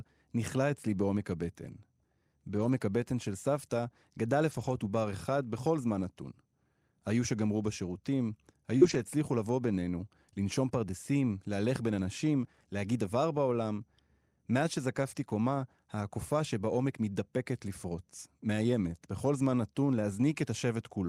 נכלא אצלי בעומק הבטן. בעומק הבטן של סבתא גדל לפחות עובר אחד בכל זמן נתון. היו שגמרו בשירותים, היו שהצליחו לבוא בינינו, לנשום פרדסים, להלך בין אנשים, להגיד דבר בעולם. מאז שזקפתי קומה, העקופה שבעומק מתדפקת לפרוץ, מאיימת, בכל זמן נתון להזניק את השבט כולו,